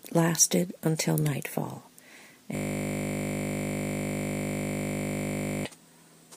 lasted until nightfall, and